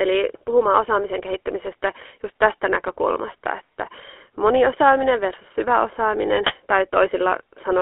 eli puhumaan osaamisen kehittymisestä just tästä näkökulmasta, että moniosaaminen versus syväosaaminen, tai toisilla sanoilla